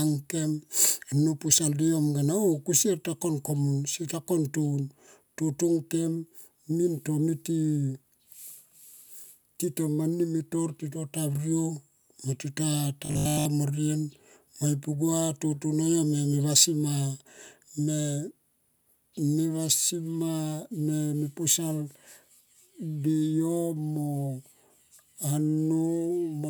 ano yo. A nou posal me ne yo oh seta kon toun totong kem min to mi ti ta mani me tor tota viriou mo tita lala mo rien mo, pu gua. Toto no yo me vasima ne posal nde yo mo